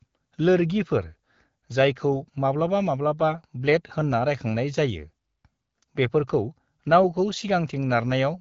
लोरगिफोर, जायखौ माब्लाबा-माब्लाबा ब्लेड होन्ना रायखांनाय जायो, बेफोरखौ नावखौ सिगांथिं नारनायाव